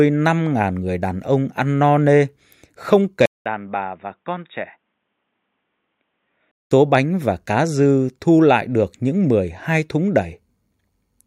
5.000 người đàn ông ăn no nê, không kể đàn bà và con trẻ. Số bánh và cá dư thu lại được những 12 thúng đầy.